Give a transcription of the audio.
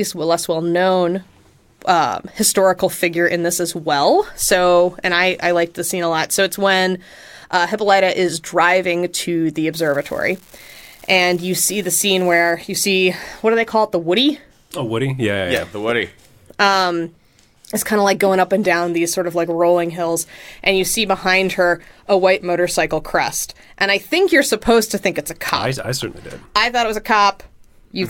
least less well known um, historical figure in this as well. So, and I, I liked the scene a lot. So it's when uh, Hippolyta is driving to the observatory. And you see the scene where you see, what do they call it? The Woody? Oh, Woody? Yeah, yeah, yeah. yeah the Woody. Um, it's kind of like going up and down these sort of like rolling hills and you see behind her a white motorcycle crest and i think you're supposed to think it's a cop i, I certainly did i thought it was a cop you mm-hmm.